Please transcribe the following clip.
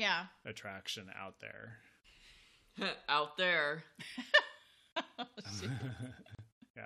Yeah, attraction out there. out there. oh, yeah